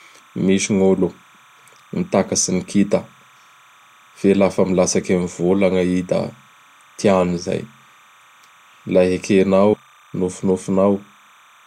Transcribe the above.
Misy gn' olo mitakatsy gny kita; fe lafa milatsaky amin' ny volagna i da tiany zay. Lah ekenao nofinofinao;